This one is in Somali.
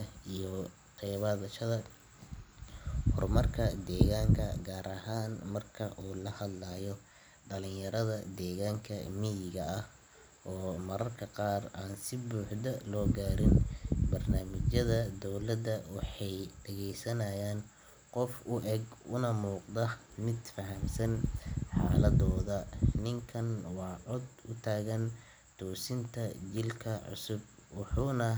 iyo kaqeybqadasha hormarka deeganka miiga ah oo mararka qaar an sibuuhda logaarin. Barnamijyada waxey dageysanayan qof ueg unamuqda midfahansan xaaladood. Ninkan waa cod utaagan doorsinta jilkacusub.